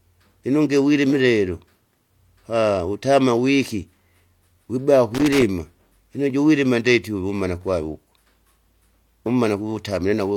inunge wirimilelo utama wiki wiba kwilima, lono jowilima ndeti uvu umana kwave ukwa. Ummana kuvutamile navo